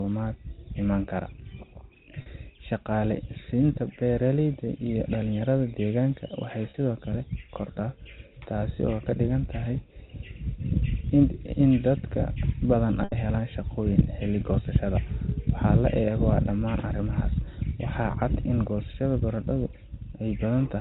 iman karta. Shaqaaleysiinta beeraleyda iyo dhalinyarada deegaanka waxay sidoo kale kordhaa, taasoo ka dhigan in dad badan helaan shaqooyin xilli goosashada. Marka la eego dhammaan arrimahaas, waxaa cad in goosashada baradho badan ay